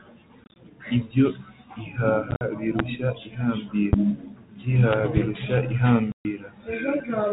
Ibyo ihaha birushya ihambira. [Iby’ihaha birushya ihambira.]